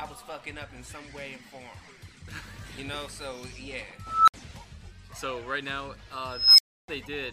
was fucking up in some way and form. you know. So yeah. So right now, uh, they did.